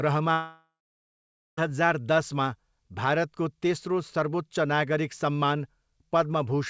रहमानले हजार दसमा भारतको तेस्रो सर्वोच्च नागरिक सम्मान पद्मभूषण